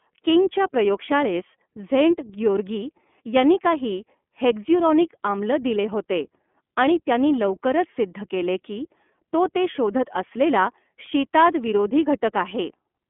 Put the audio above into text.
किंगच्या प्रयोगशाळेस स्झेन्ट ग्योरगी यांनी काही हेक्झ्युरॉनिक आम्ल दिले होते आणि त्यांनी लवकरच सिद्ध केले की तो ते शोधत असलेला शीतादविरोधी घटक आहे.